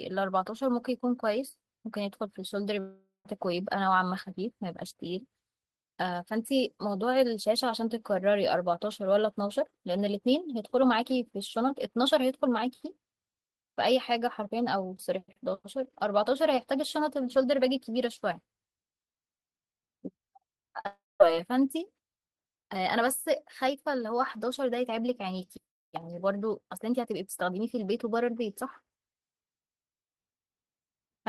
ال 14 ممكن يكون كويس ممكن يدخل في الشولدر بتاعتك ويبقى نوعا ما خفيف ما يبقاش تقيل آه فانتي موضوع الشاشه عشان تكرري 14 ولا 12 لان الاثنين هيدخلوا معاكي في الشنط 12 هيدخل معاكي في اي حاجه حرفيا او سوري 11 14 هيحتاج الشنط الشولدر باج الكبيره شويه اتقل شويه فانتي آه انا بس خايفه اللي هو 11 ده يتعب لك عينيكي يعني برضو اصل انتي هتبقي بتستخدميه في البيت وبره البيت صح